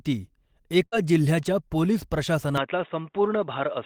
वरती एका जिल्ह्याच्या पोलिस प्रशासनाचा संपूर्ण भार असतो.